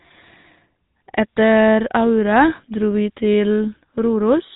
Etter Aure dro vi til Røros.